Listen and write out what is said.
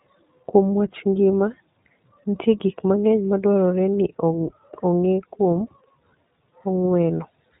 Kuom wach ngima, nitie gik mang'eny madwarore ni ong'e kuom ong'weno.